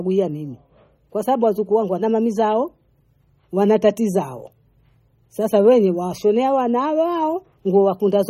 kuaguya mimi. kwa sabubu wazukuu zangu wana maamuzi yao, wana tati zao, sasa wenye washonea wana wao nguo wa kunda